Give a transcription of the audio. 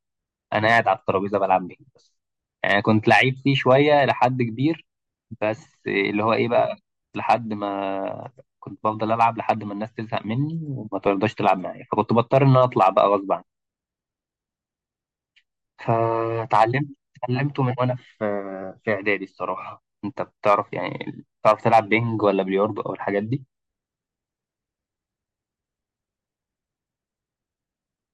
أنا قاعد على الترابيزة بلعب بيه بس يعني كنت لعيب فيه شوية لحد كبير بس اللي هو إيه بقى لحد ما كنت بفضل ألعب لحد ما الناس تزهق مني وما ترضاش تلعب معايا فكنت بضطر إن أنا أطلع بقى غصب عني فتعلمت اتعلمته من وأنا في في إعدادي الصراحة أنت بتعرف يعني بتعرف تلعب بينج ولا بلياردو أو الحاجات دي؟